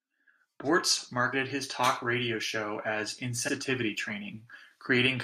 Boortz marketed his talk radio show as "insensitivity training", creating